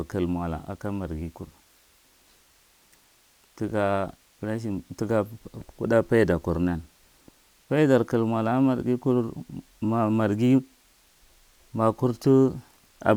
kil mda aka marghi kur thika raphin thika kuda faida kurnan faidar kilrnda nkurghge kur ma marghi